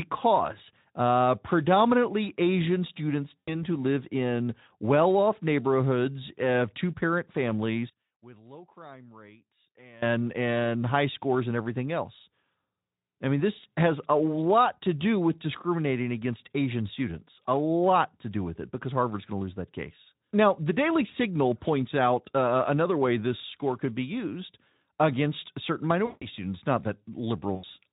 Because uh, predominantly Asian students tend to live in well off neighborhoods of two parent families with low crime rates and, and high scores and everything else. I mean, this has a lot to do with discriminating against Asian students, a lot to do with it, because Harvard's going to lose that case. Now, the Daily Signal points out uh, another way this score could be used against certain minority students. Not that liberals